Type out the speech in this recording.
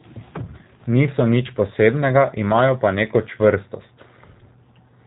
Niso nič posebnega, imajo pa neko čvrstost.